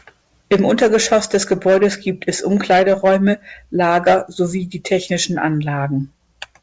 Im Untergeschoss des Gebäudes gibt es Umkleideräume, Lager sowie die technischen Anlagen.